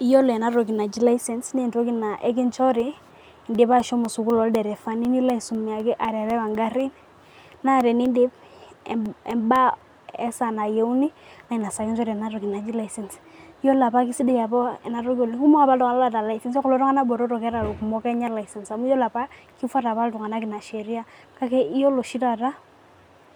Eyiolo ena toki najii license naa entoki naa ekinjori edipa ashomo sukuul ilderevani nilo aisuma aterewa egari naa tenidip mbaa oo siatin nayieuni naa enakata kinjorii ena toki naaji license ore apa kisidai ena toki kumok apa iltung'ana oota license ore kulo tung'ana botorok keeta license amu ore apa kifuata apa iltung'ana ena sheria kake ore oshi taata